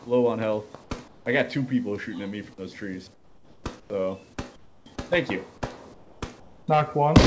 low on health. I got two people shooting at me from those trees. So, thank you. Knocked one.